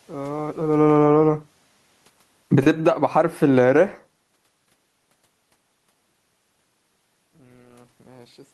آه، لا لا لا لا لا لا. بتبدأ بحرف ال ر مم، ماشي